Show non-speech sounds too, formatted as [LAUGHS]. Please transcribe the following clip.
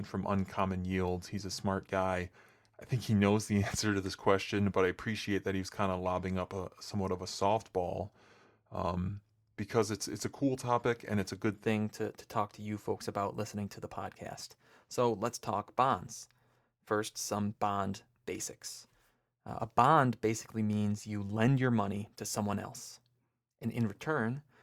from Uncommon Yields. He's a smart guy. I think he knows the [LAUGHS] answer to this question, but I appreciate that he's kind of lobbing up a somewhat of a softball um, because it's it's a cool topic and it's a good thing to, to talk to you folks about listening to the podcast. So let's talk bonds. First, some bond basics. Uh, a bond basically means you lend your money to someone else, and in return,